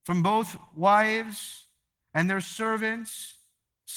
from both wives and their servants,